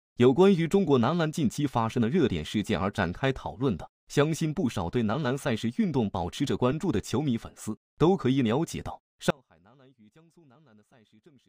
有关于中国男篮近期发生的热点事件而展开讨论的。相信不少对男篮赛事运动保持着关注的球迷粉丝都可以了解到，上